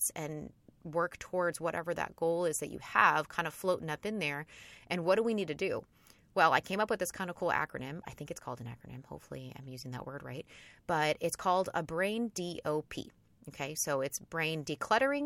and work towards whatever that goal is that you have kind of floating up in there and what do we need to do? Well, I came up with this kind of cool acronym. I think it's called an acronym. Hopefully, I'm using that word right. But it's called a brain DOP. Okay, so it's brain decluttering,